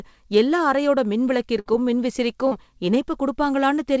எல்லா அறையோட மின் விளக்கிற்கும் மின்விசிறிக்கும் இணைப்பு குடுப்பாங்களான்னு